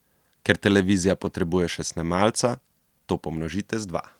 Ker televizija potrebuje še snemalca, to pomnožite z dva.